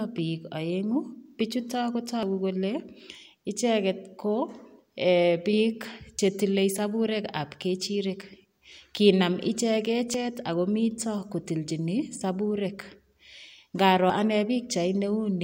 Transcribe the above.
biik aenguu, bichutoon ko taguu kole ichegeet ko biik che tile saburek ab kechireek ako mitaa komii ko tiljiin saburek nga aroor ane pichait ne uu